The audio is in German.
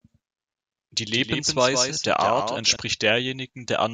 Die Lebensweise der Art entspricht derjenigen der